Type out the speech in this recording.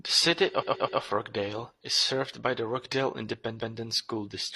The City of Rockdale is served by the Rockdale Independent School